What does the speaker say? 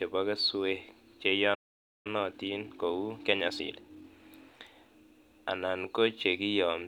chebo kesweek cheiyonotin kou Kenya seed anan ko jekiyomsie